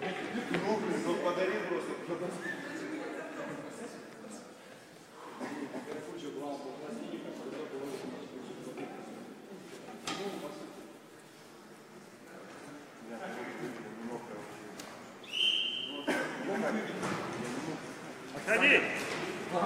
Подарил просто. Отходи!